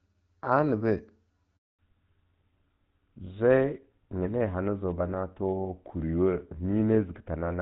A-ni beh zwai nyena ye hana zeo bana tho kuriweh, nyi na ziki tha ne